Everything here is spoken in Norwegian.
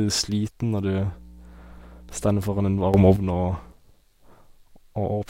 sliten når du stende foran en varm ovn og og åpner.